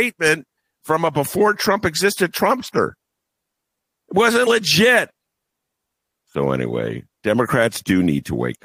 statement from a before Trump existed Trumpster. It wasn't legit. So anyway, Democrats do need to wake